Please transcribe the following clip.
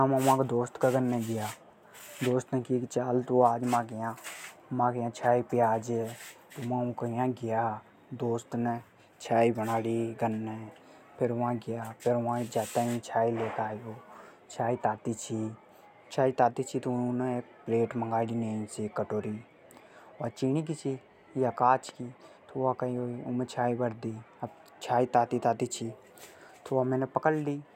माका दोस्त के या गया। दोस्त ने की के चाल। माके या। मा गया तो उने चाय बनाड़ी घर ने। चाय ताती ची तो उने प्लेट मंगाई। वा कांच की छी तो चाय गरम ची। चाय डालता ही